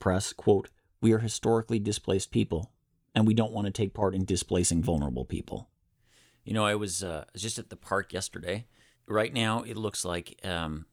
press, quote, we are historically displaced people, and we don't want to take part in displacing vulnerable people. You know, I was uh, just at the park yesterday. Right now, it looks like, um,